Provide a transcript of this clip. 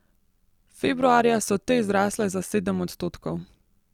Februarja so te zrasle za sedem odstotkov.